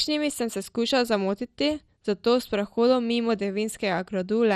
takšnimi sem se skušal zamotiti, zato o sprehodu mimo Devinskega gradu